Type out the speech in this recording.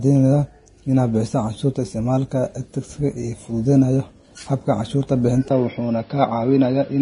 caddeyn u ah bixinta canshuurta. Isticmaalka iTax wuxuu fududeeyaa habka canshuur bixinta, wuxuuna kaa caawiyaa